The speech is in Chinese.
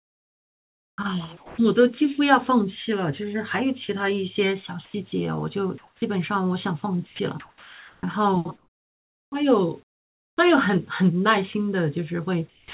啊，后我都几乎要放弃了，就是还有其他一些小细节，我就基本上我想放弃了。然后他又他又很很耐心的，就是会